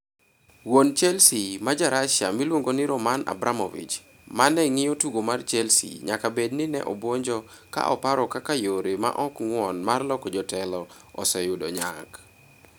Wuon Chelsea ma Ja - Russia miluongo ni Roman Abramovich, ma ne ng'iyo tugo mar Chelsea, nyaka bed ni ne obwonjo ka oparo kaka yore ma ok ng'won mar loko jotelo oseyudo nyak.